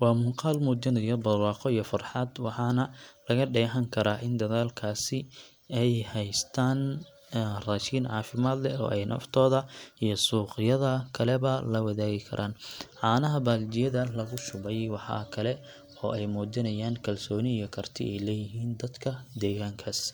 Waa muuqaal muujinaya barwaaqo iyo farxad, waxaana laga dheehan karaa in dadkaasi haystaan raashin caafimaad leh oo ay naftooda iyo suuqyada kaleba la wadaagi karaan. Caanaha baaldiyada lagu shubay waxa kale oo ay muujinayaan kalsooni iyo karti ay leeyihiin dadka deegaankaas,